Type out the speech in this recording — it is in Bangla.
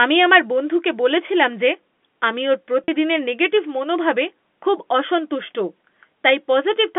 আমি আমার বন্ধুকে বলেছিলাম যে আমি ওর প্রতিদিনের নেগেটিভ মনোভাবে খুব অসন্তুষ্ট তাই পজিটিভ